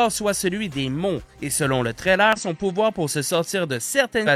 soit celui des mots et selon le trailer, son pouvoir pour se sortir de certaines situations